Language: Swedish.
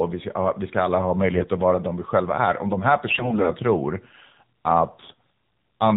vi ska, vi ska alla ha möjlighet att vara de vi själva är. Om de här personerna tror att